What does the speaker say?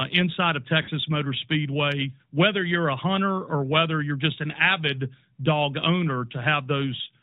inside of Texas Motor Speedway, whether you're a hunter or whether you're just an avid dog owner, to have those